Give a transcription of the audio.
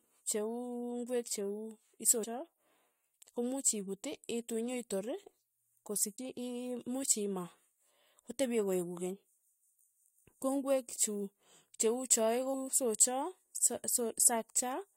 che uu ng'wek cheuu isocha, komuch ipuut, iitu nyitor, kosikchi iii much imaa, kotepye koeku keny, kongwek chu cheu choe ko uu socha, sa so sakcha,